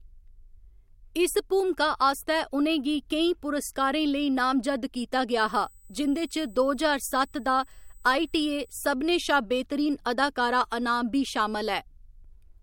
इस भूमका आस्तै उ'नें गी केईं पुरस्कारें लेई नामजद्द कीता गेआ हा, जिं'दे च दो ज्हार सत्त दा आईटीए सभनें शा बेह्‌तरीन अदाकारा अनाम बी शामल ऐ।